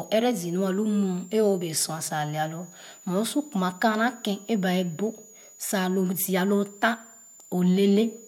ɛrɛ zii mu alu muu e o bee sua sa ale mɛ o su kuma kaana ken e ba bu sa lu ziia loo tah o lɛɛlɛ